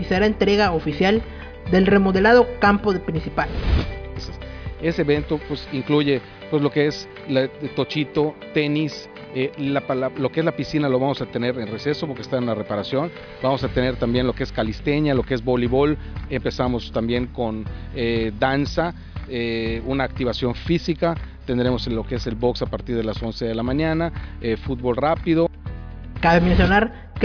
y será entrega oficial del remodelado campo de principal. Ese evento pues incluye pues lo que es tochito, tenis, eh, lo que es la piscina lo vamos a tener en receso porque está en la reparación. Vamos a tener también lo que es calisteña, lo que es voleibol. Empezamos también con eh, danza, eh, una activación física. Tendremos lo que es el box a partir de las 11 de la mañana, fútbol rápido. Cabe mencionar que